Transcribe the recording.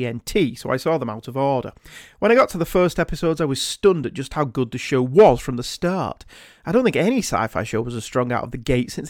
TNT, so I saw them out of order. When I got to the first episodes, I was stunned at just how good the show was from the start. I don't think any sci fi show was as strong out of the gate since